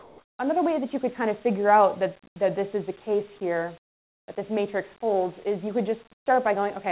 another way that you could kind of figure out that, that this is the case here, that this matrix holds, is you could just start by going, okay,